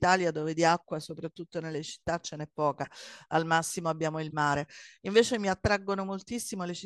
Italia dove di acqua, soprattutto nelle città, ce n'è poca, al massimo abbiamo il mare. Invece mi attraggono moltissimo le